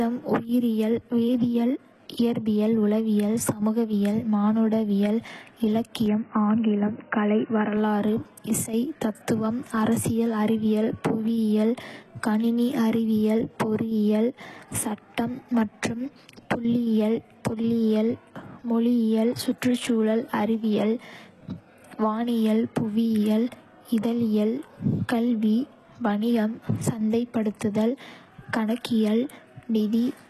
உயிரியல், வேதியியல், இயற்பியல், உளவியல், சமூகவியல், மானுடவியல், இலக்கியம், ஆங்கிலம், கலை வரலாறு. இசை, தத்துவம், அரசியல் அறிவியல், புவியியல், கணினி அறிவியல், பொறியியல், சட்டம், மருத்துவம், புள்ளியியல், தொல்லியல், மொழியியல், சுற்றுச்சூழல் அறிவியல், வானியல், புவியியல், இதழியல், கல்வி, வணிகம், சந்தைப்படுத்தல், கணக்கியல், நிதி,